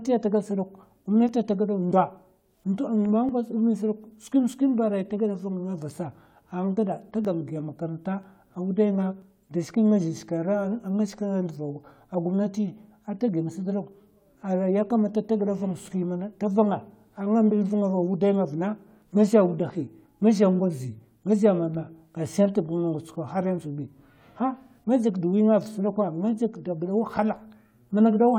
ta gada ndo, ndo ma ngwats bi sdok, skwèm skwèm ba, ta gada vanga nga vasa a nga gada, ata gan gi a makaran ta wudai nga da shikè nga za shika ndva gumnati ata gim sat dok, arai ya kamata ta gada vang skwi man ta vanga a nga mbil vanga va wudai vna. nga zhè wudahi, nga zhè ngozi, nga zhè mè'mè gashi ant nga ngwats skwa haryanzu bi. ha nga jakd wi'nga vas dakwa nga jak'da gida wahala.